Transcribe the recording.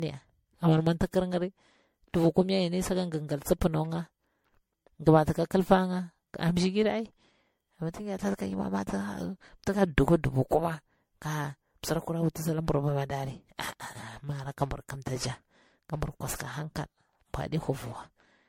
ka wan mwanti kirngari, dubu kumnya gini sakon gil gal tsi pinaunga, gi mati ka kilfa nga, a mshigir ai, ama tin gya thati ka mwa mati mtika duku dubu kuma ka msira kurar wutisi lan bur abomadari a'a'a mara ka bur kimta ja, kambur kwas ka hankal. mwo de wuvuwa